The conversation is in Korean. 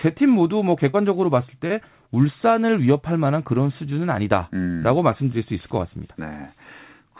세팀 모두 뭐 객관적으로 봤을 때 울산을 위협할 만한 그런 수준은 아니다라고 음. 말씀드릴 수 있을 것 같습니다. 네.